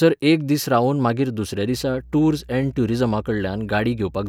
एक दीस रावून मागीर दुसऱ्या दिसा टूर्स एन्ड ट्यूरिझमाकडल्यान गाडी घेवपाक